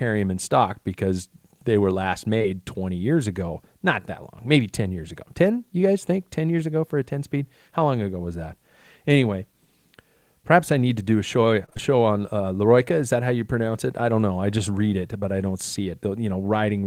carry them in stock because they were last made 20 years ago. Not that long, maybe 10 years ago. 10, you guys think 10 years ago for a 10 speed? How long ago was that? Anyway, Perhaps I need to do a show a show on uh, Is that how you pronounce it? I don't know. I just read it, but I don't see it. The, you know, riding,